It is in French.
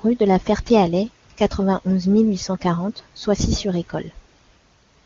rue de la Ferté-Alais, quatre-vingt-onze mille huit cent quarante Soisy-sur-École